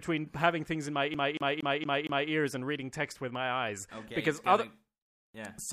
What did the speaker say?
between having things in my ears and reading text with my eyes. Okay, because other. Yeah.